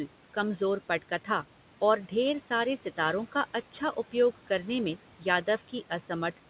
कमज़ोर पटकथा और ढेर सारे सितारों का अच्छा उपयोग करने में यादव की असमर्थता